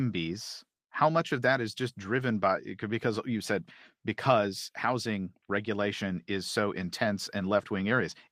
yimbies. How much of that is just driven by because you said because housing regulation is so intense in left wing areas?